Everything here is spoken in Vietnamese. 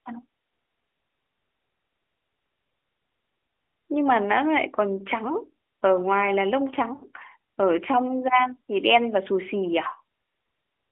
ăn. nhưng mà nó lại còn trắng ở ngoài là lông trắng ở trong da thì đen và xù xì à